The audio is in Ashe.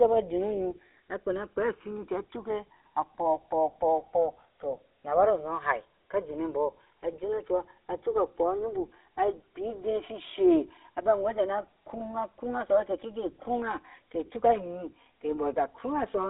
shu hee imbɔɔ a jee kin onyo a hena kpa ceminti atuke a kpo kpo kpo kpo tɔnabar a onyo, hai ka jin a embɔɔ ajin acuha atuk akpo a niybu a kpe inde shi she aba wejeŋ na na koŋ nabar ke te shi ge kurŋa k tuk anyi a bɔɔ ga kuda